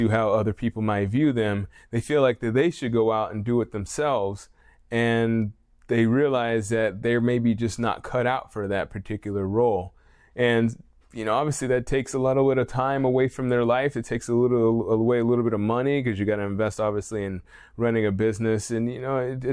how other people might view them they feel like that they should go out and do it themselves and they realize that they're maybe just not cut out for that particular role and you know, obviously that takes a little bit of time away from their life. It takes a little away a little bit of money because you got to invest obviously in running a business, and you know, it, it,